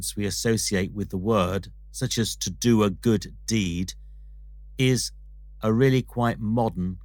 we associate with the word, such as to do a good deed, is a really quite modern